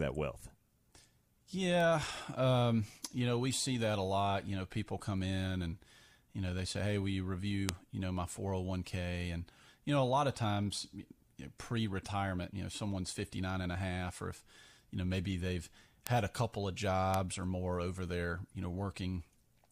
that wealth. Yeah, um, you know, we see that a lot. You know, people come in and you know they say, "Hey, will you review you know my 401k?" And you know, a lot of times you know, pre-retirement, you know, someone's 59 and a half, or if you know maybe they've had a couple of jobs or more over their you know working